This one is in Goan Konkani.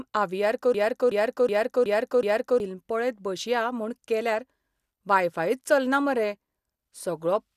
आवियार करून फिल्म पळयत बशया म्हूण केल्यार वायफायच चलना मरे. सगळो